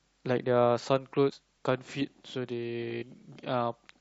like their some clothes can't fit so they um